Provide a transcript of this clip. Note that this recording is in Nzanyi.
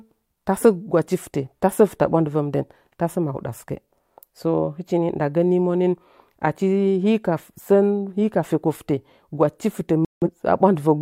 tasə gwadchi fɨtə tasə fɨtə a ɓwandɨvə mɨndən tasə mahuda sɨkə ɓə hɨchi nii ndagən nii monin achi hii “ka – fa – sən – he la fyeko fɨtə gwaddhi fɨtə a ɓwandɨvəgu